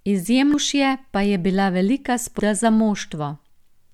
Izjemno vzdušje pa je bila velika spodbuda za moštvo.